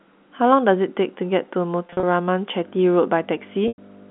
How Long Does IT Take to get to Muthuraman Chetty Road By Taxi